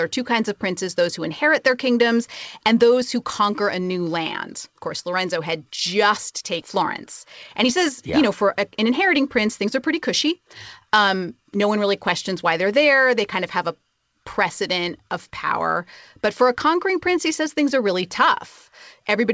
are two kinds of princes those who inherit their kingdoms and those who conquer a new land. Of course, Lorenzo had just taken Florence. And he says, yeah. you know, for a, an inheriting prince, things are pretty cushy. Um, no one really questions why they're there. They kind of have a precedent of power. But for a conquering prince, he says things are really tough. Everybody's